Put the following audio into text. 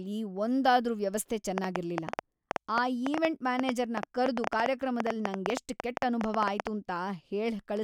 ಒಂದಾದ್ರೂ ವ್ಯವಸ್ಥೆ ಚೆನ್ನಾಗಿರ್ಲಿಲ್ಲ, ಆ ಈವೆಂಟ್‌ ಮ್ಯಾನೇಜರ್ನ ಕರ್ದು ಕಾರ್ಯಕ್ರಮದಲ್ಲಿ ನಂಗೆಷ್ಟ್‌ ಕೆಟ್‌ ಅನುಭವ ಅಯ್ತೂಂತ ಹೇಳ್‌